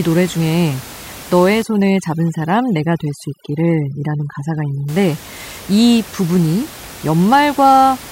노래 중에 너의 손을 잡은 사람 내가 될 수 있기를 이라는 가사가 있는데 이 부분이 연말과